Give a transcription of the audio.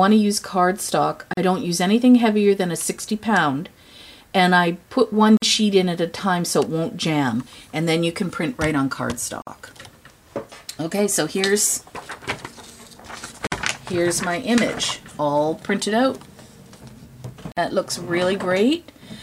want to use cardstock. I don't use anything heavier than a 60 pound. And I put one sheet in at a time so it won't jam. And then you can print right on cardstock. Okay, so here's, here's my image all printed out. That looks really great.